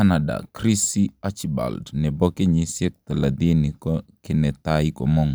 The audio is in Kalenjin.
Canada Chrissy archibald nepo kenyishek thalatini ko kinetai komong'